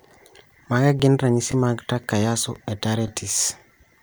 Mage magin ranyisi mag Takayasu arteritis